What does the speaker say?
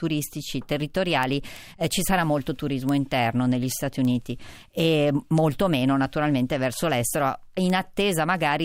turistici territoriali, eh, ci sarà molto turismo interno negli Stati Uniti e molto meno naturalmente verso l'estero in attesa magari